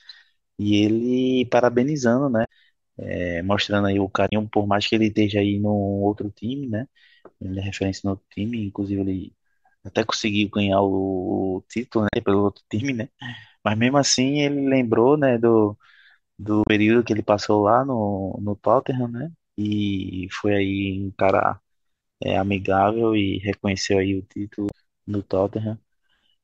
e ele parabenizando, né, é, mostrando aí o carinho, por mais que ele esteja aí num outro time, né, ele é referência no outro time, inclusive ele até conseguiu ganhar o, o título, né, pelo outro time, né, mas mesmo assim ele lembrou, né, do do período que ele passou lá no, no Tottenham, né? E foi aí um cara é, amigável e reconheceu aí o título do Tottenham.